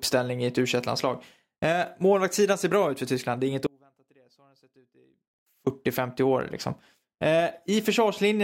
uppställning i ett u landslag Eh, målvaktssidan ser bra ut för Tyskland, det är inget 40-50 år. Liksom. Eh, I försvarslinjen